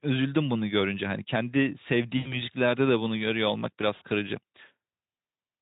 üzüldüm bunu görünce. Hani kendi sevdiğim müziklerde de bunu görüyor olmak biraz kırıcı.